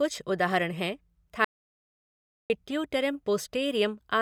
कुछ उदाहरण हैं पिट्युटेरम पोस्टेरियम